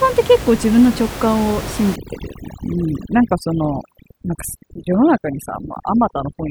さんって結構自分の直感を信じてるよね。うん。なんかその、なんか世の中にさ、まあ、あまたの本